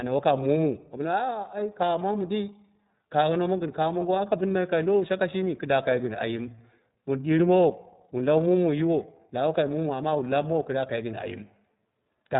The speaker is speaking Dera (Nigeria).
anya woka mumun a bale ahh kaagha mamu ɗii kaagha mon gɨn kaagla mongo aka binm aiu kai lowo shakai shimi kida kai gɨn ayim wun bi mowo, wun law mumui yiwo klawa wokai mu mawun amma kida kai gɨn ayim.